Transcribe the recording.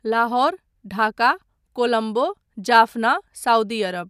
Lahore, Dhaka, Colombo, Jaffna, Saudi Arab